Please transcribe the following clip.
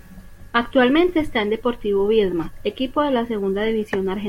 Actualmente está en Deportivo Viedma, equipo de la segunda división de